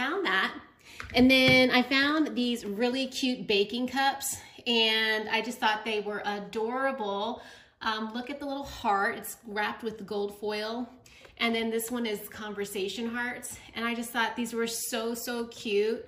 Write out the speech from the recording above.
found that. And then I found these really cute baking cups and I just thought they were adorable. Um, look at the little heart. It's wrapped with gold foil and then this one is Conversation Hearts. And I just thought these were so, so cute.